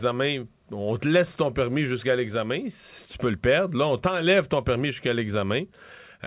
examen. On te laisse ton permis jusqu'à l'examen, si tu peux le perdre. Là, on t'enlève ton permis jusqu'à l'examen.